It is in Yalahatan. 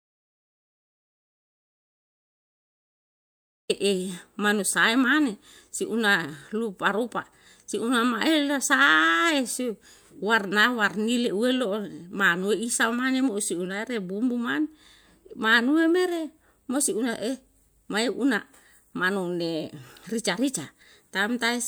mesa le'e, manusae mane, si una rupa rupa, si una mae la sae siu, warna warni leuwe lo'one, manuwe isa mane mo, sii unae re bumbu man manuwe mere, mo si una mae una manone rica rica, tam tae si